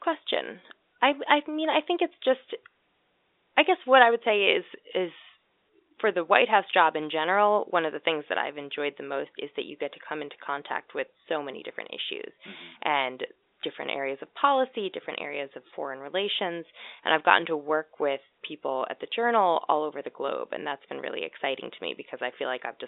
question. I I mean I think it's just, I guess what I would say is is for the White House job in general, one of the things that I've enjoyed the most is that you get to come into contact with so many different issues. Mm-hmm. And different areas of policy, different areas of foreign relations. And I've gotten to work with people at the journal all over the globe. And that's been really exciting to me because I feel like I've just